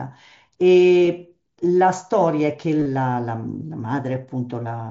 e la storia è che la, la- la madre, appunto, la,